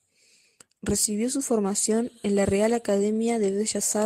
Recibió su formación en la Real Academia de Bellas